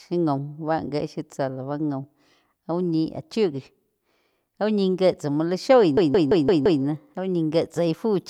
shiu gaum bá gie shiu tzá lau gaum úh ñih áh chiu gi. Uh ñi gie tsá muo la shoi nah úh ñi gie tsá íh fu